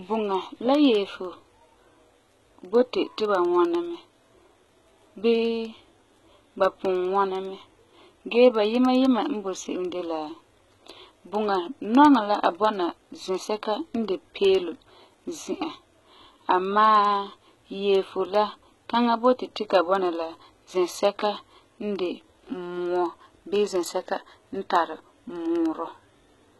Buŋa la yeefo boti ti ba ŋwɔna mɛ, bii ba pugum ŋwɔna mɛ. Gee, ba yima yima n boi se'em de la; buŋa nɔŋɛ la ka bɔna sɛsɛka n de peelum zi'an. Amaa yeefo la, kaŋa boti la ka bɔna zɛsɛka n de muɔ bii zɛsɛka n tari muurɔ.